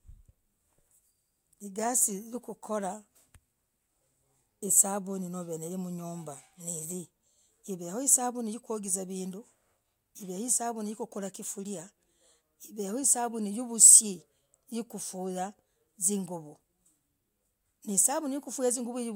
Higasii yekukora nisabuni. n wenewooh, mnyumbah. nihii. hiveoo sabuni yawoogiza vinduu hiveo hisabuni yakura sufuria hiveo hisabuni yavisii hivosii hikufulia zinguvoo n sabuni ne sabuni nikufulia zinguvoo